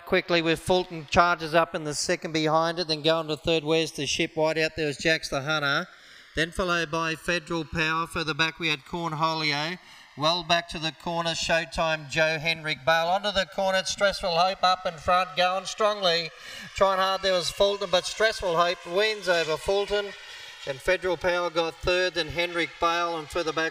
quickly with Fulton charges up in the second behind it, then going to third. Where's the ship? Wide out there was Jacks the Hunter. Then followed by Federal Power. Further back we had Cornholio. Well back to the corner, Showtime Joe Henrik Bale. Onto the corner, Stressful Hope up in front, going strongly. Trying hard, there was Fulton, but Stressful Hope wins over Fulton. Then Federal Power got third, then Henrik Bale, and further back